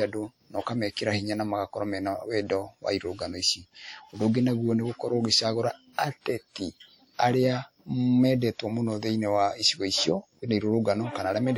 andũ no kamekĩra hinya na magakorwo mena wendo wa irũrũngano ici ,ũndũ ũngĩ nagũo nĩ gũkorwo ũgĩcagũra ateti arĩa mendetwo mũno thĩinĩ wa icigo icio nĩ irũrũngano kana nĩ